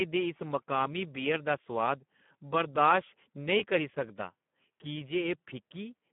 दी इस मकामी बियर दा सोआद बर्दाश्त नेईं करी सकदा की जे एह् फिक्की